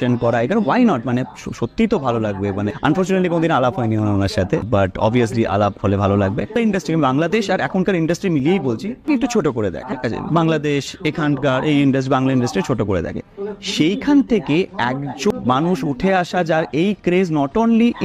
করা এখানে why not মানে সত্যিই তো ভালো লাগবে মানে আনফর্চুনেটলি কোনোদিন আলাপ হয়নি ওনার সাথে বাট অবভিয়াসলি আলাপ হলে ভালো লাগবে ইন্ডাস্ট্রি বাংলাদেশ আর এখনকার ইন্ডাস্ট্রি মিলিয়েই বলছি একটু ছোট করে দেখে বাংলাদেশ এখানকার এই ইন্ডাস্ট্রি বাংলা ইন্ডাস্ট্রি ছোট করে দেখে সেইখান থেকে একজন মানুষ উঠে আসা যার এই ক্রেজ নট অনলি